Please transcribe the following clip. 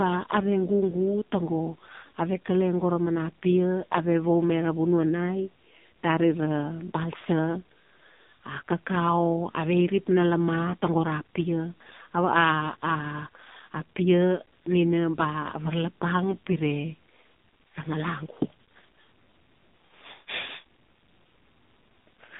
ba ave gugu, tago ave kale go ra mana pia, ave vaume ra vunuanai, dari ra, balsa, a kakau, ave irip na lama tago ra pia, a pia nina ba a varlapang pire, ra ngalagu